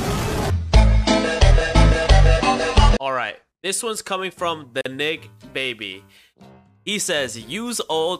All right, this one's coming from the Nick Baby. He says, use old